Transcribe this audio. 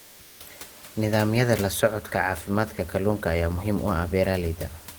Nidaamyada la socodka caafimaadka kalluunka ayaa muhiim u ah beeralayda.